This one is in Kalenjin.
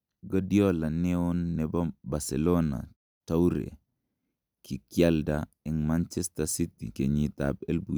Guardiola neon nebo Barcelona Toure kinkyalda en Manchester city kenyiitab